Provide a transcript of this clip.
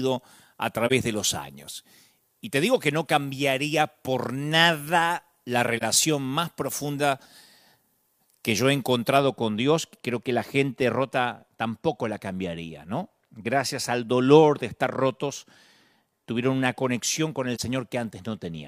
a través de los años. Y te digo que no cambiaría por nada la relación más profunda que yo he encontrado con Dios, creo que la gente rota tampoco la cambiaría, ¿no? Gracias al dolor de estar rotos, tuvieron una conexión con el Señor que antes no tenían.